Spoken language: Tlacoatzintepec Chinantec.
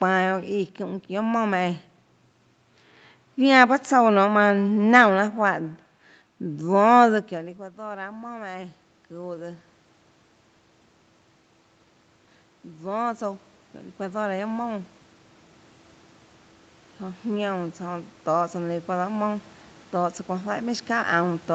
panå íã çúnhãguiohà mounà meinhâ eínã zianã bahâ tsouã nionê manã naunè jnanà juáhãdónâ tsøã çiónhå licuadora guiohà mounà meinhâ eínã çuhå tsøã dónâ tsouã çiónhå licuadora guiohà mounàjonã jiónã tsouã tohå tsouã licuadora guiohà mounà tohå tsouã çounã zaíhã minhà chiâ çauà aunå tohå tsouã çounã zaíhã minhà chiâ çauàjonhå jonã jiáâ manã jouã guiohà mounà eínã líã tøhê